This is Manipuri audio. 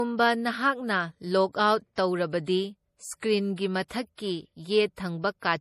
ꯅꯍꯥꯛꯅ ꯂꯣꯒ ꯑꯥꯎꯠ ꯇꯧꯔꯕꯗꯤ, ꯁꯀ꯭ꯔꯤꯟꯒꯤ ꯃꯊꯛꯀꯤ ꯌꯦꯠ ꯊꯪꯕ